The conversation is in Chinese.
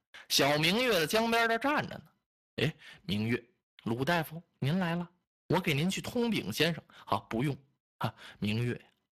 小明月在江边这站着呢。哎，明月，鲁大夫，您来了，我给您去通禀先生。好，不用。啊，明月，